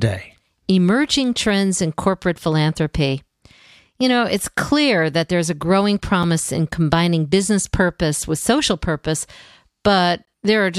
today? Emerging trends in corporate philanthropy. You know, it's clear that there's a growing promise in combining business purpose with social purpose, but there are